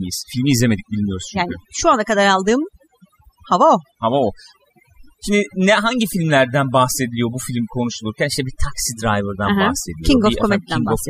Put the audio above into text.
miyiz? Filmi izlemedik bilmiyoruz çünkü. Yani şu ana kadar aldığım hava o. Hava o. Şimdi ne hangi filmlerden bahsediliyor bu film konuşulurken işte bir Taxi Driver'dan Aha. bahsediliyor. King of bir, Comedy'den efendim, King bahsediliyor.